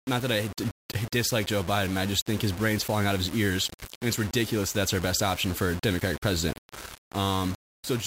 not that I dislike Joe Biden, I just think his brain's falling out of his ears, and it's ridiculous that that's our best option for a Democratic president. Um, so